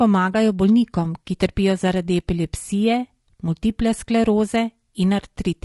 pomagajo bolnikom, ki trpijo zaradi epilepsije, multiple skleroze in artritisa.